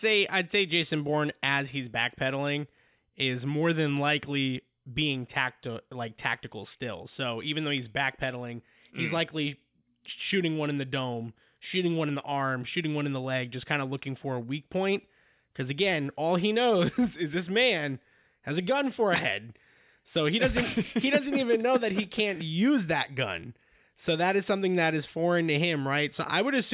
say I'd say Jason Bourne as he's backpedaling is more than likely being tact like tactical still. So even though he's backpedaling, he's mm. likely shooting one in the dome, shooting one in the arm, shooting one in the leg, just kind of looking for a weak point. Because again, all he knows is this man has a gun for a head, so he doesn't he doesn't even know that he can't use that gun. So that is something that is foreign to him, right? So I would assume